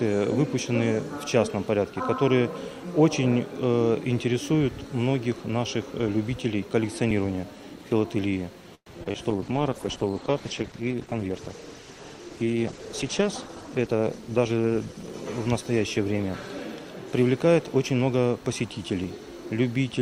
выпущенные в частном порядке, которые очень э, интересуют многих наших любителей коллекционирования филателии, почтовых марок, почтовых карточек и конвертов. И сейчас это даже в настоящее время привлекает очень много посетителей, любителей,